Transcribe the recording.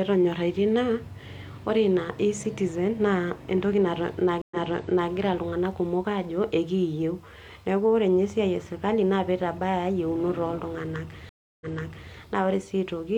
etonyoraitie naa ore eina ecitizen, naa entoki nagira iltunganak kumok aajo ekiiyieu. neeku ore ninye esiai esirkali naa pee eitabaya iyieunot ooltunganak. naa ore sii aitoki